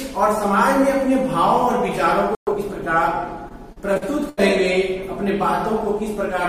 और समाज में अपने भाव और विचारों को किस प्रकार प्रस्तुत करेंगे अपने बातों को किस प्रकार